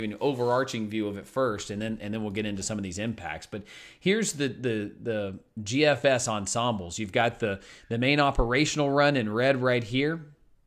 you an overarching view of it first, and then and then we'll get into some of these impacts. But here's the the the GFS ensembles. You've got the the main operational run in red right here.